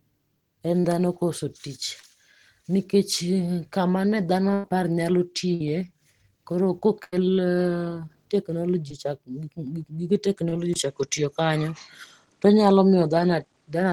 en dhano koso tich nikech kama ne dhano apar nyalo tiye koro kokell teknolojicha gige teknoloji chako tiyo kanyo, tonyalo miyo dhano apar